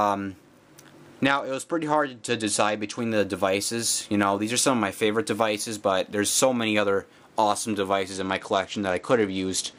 Um, now, it was pretty hard to decide between the devices. You know, these are some of my favorite devices, but there's so many other awesome devices in my collection that I could have used.